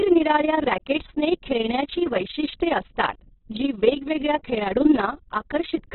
निरनिराळ्या रॅकेट्सने खेळण्याची वैशिष्ट्ये असतात जी वेगवेगळ्या खेळाडूंना आकर्षित